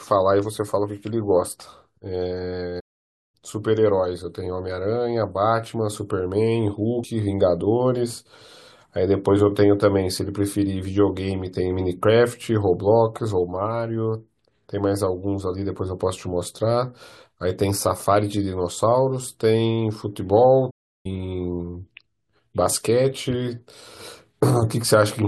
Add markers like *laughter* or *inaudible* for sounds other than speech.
falar e você fala o que que ele gosta. É, Super-heróis, eu tenho Homem-Aranha, Batman, Superman, Hulk, Vingadores. Aí depois eu tenho também, se ele preferir videogame, tem Minecraft, Roblox ou Mario. Tem mais alguns ali, depois eu posso te mostrar. Aí tem Safari de dinossauros, tem futebol, tem Basquete. *clears throat* O que que você acha que